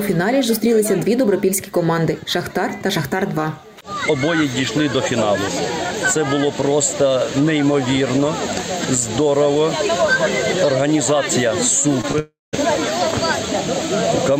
фіналі зустрілися дві добропільські команди Шахтар та Шахтар-2. Обоє дійшли до фіналу. Це було просто неймовірно, здорово. Організація супер.